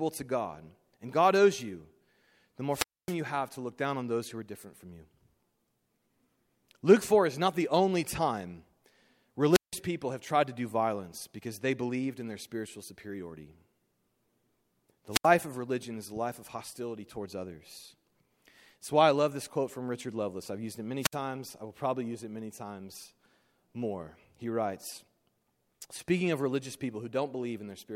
to God, and God owes you, the more you have to look down on those who are different from you. Luke 4 is not the only time religious people have tried to do violence because they believed in their spiritual superiority. The life of religion is a life of hostility towards others. It's why I love this quote from Richard Lovelace. I've used it many times. I will probably use it many times more. He writes, Speaking of religious people who don't believe in their spiritual